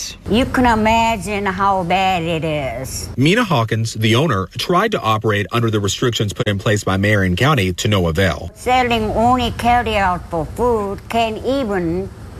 You can imagine how bad it is. Mina Hawkins, the owner, tried to operate under the restrictions put in place by Marion County to no avail. Selling only carry out for food can even